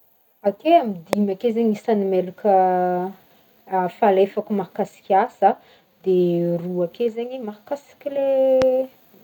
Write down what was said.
Ake amy dimy ake zegny isagn'ny mailaka falefako mahakasiky asa, de roa ake zegny mahakasiky le